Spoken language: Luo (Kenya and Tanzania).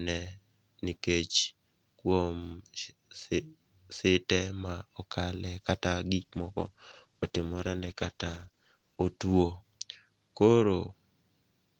nikech kuom shite ma okale kata gik moko otimorene kata otuwo. Koro